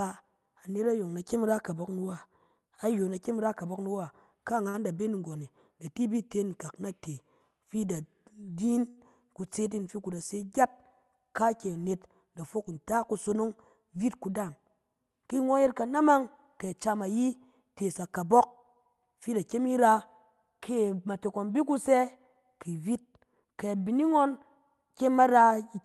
fa anet ayong na kyem in ra kabɔk ni wu a? Ayong na kyem in ra kabɔk ni wu a? Kaangan da bɛ ni nggɔn e, da fi i bi te yin nkak nate, fi i da di yin kutsɛt 'in fi ku da se gyat. Kaakyɛ net da fok nta kusonong, vit kudaam. Ki ngɔn yet kanamang kɛ cam ayi, tees akabɔk fi i da kyem i ra, kɛ amatek ngɔn bi kusɛ kɛ vit, kɛ abiniing ngɔn kyem a ra,